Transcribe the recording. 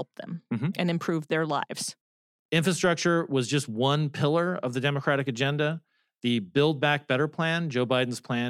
helped them mm-hmm. and improved their lives. Infrastructure was just one pillar of the Democratic agenda. The Build Back Better plan, Joe Biden's plan